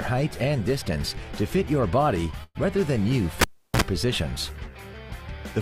height and distance to fit your body rather than you fit positions. The